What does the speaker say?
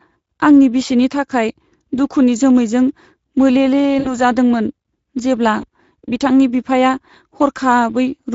आंनि बिसिनि थाखाय दुखुनि जोमैजों मोले मोले नुजादोंमोन, जेब्ला बिथांनि बिफाया हरखाबै